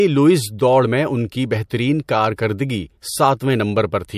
لوؤز دوڑ میں ان کی بہترین کارکردگی ساتویں نمبر پر